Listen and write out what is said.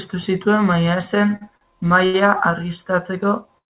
piztu zituen baina ez zen mahaia argiztatzeko